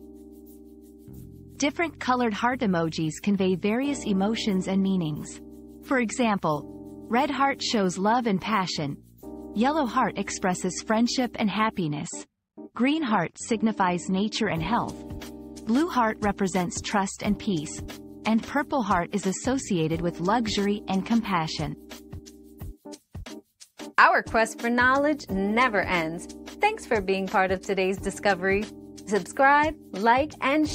Different colored heart emojis convey various emotions and meanings. For example, red heart shows love and passion, yellow heart expresses friendship and happiness, green heart signifies nature and health, blue heart represents trust and peace, and purple heart is associated with luxury and compassion. Our quest for knowledge never ends. Thanks for being part of today's discovery. Subscribe, like, and